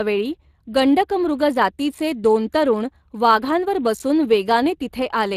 ह्यावेळी गण्डकमृग जातीचे दोन तरुण वाघांवर बसून वेगाने तिथे आले.